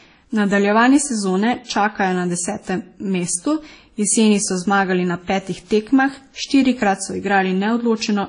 Nadaljevanje sezone čakajo na desetem mestu, jeseni so zmagali na petih tekmah, štirikrat so igrali neodločeno